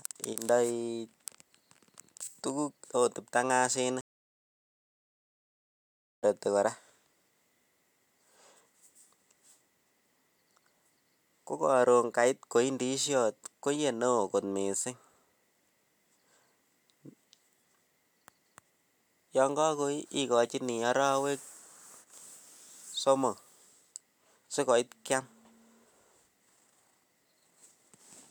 indoii mbolea tuguk oot btangasinik ko karoon koii ndisyoot koiyee neoo kot mising yon kagoii igochinii orowek somok sigoit kyaam